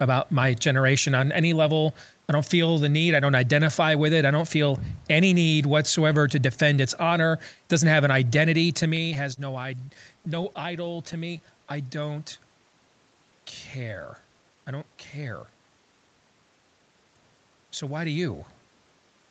about my generation on any level. I don't feel the need. I don't identify with it. I don't feel any need whatsoever to defend its honor. It doesn't have an identity to me, has no I no idol to me. I don't care. I don't care. So why do you?